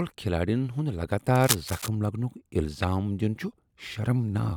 کھلٲڑین ہنٛد لگاتار زخٕم لگنٕکۍ الزام دِنۍ چھُ شرمناک۔۔